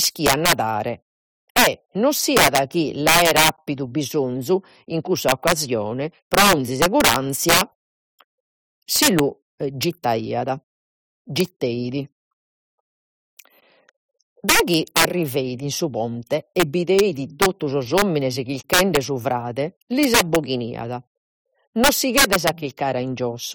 ischiat nadare, e non siat chi l'aeret appidu bisonzu in cussa occasione, pro 'onzi seguranzia si lu gitteit. Daghi arriveit in su ponte e bideit totu sos omines chirchende su frade, lis abboghiaiat. No sighedas a chilcare a in giosso,